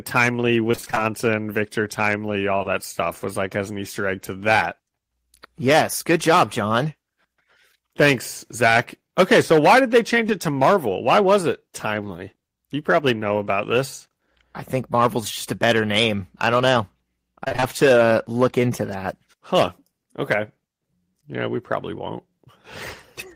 Timely Wisconsin Victor Timely all that stuff was like as an Easter egg to that. Yes, good job, John. Thanks, Zach. Okay, so why did they change it to Marvel? Why was it Timely? You probably know about this. I think Marvel's just a better name. I don't know. I'd have to uh, look into that. Huh. Okay. Yeah, we probably won't.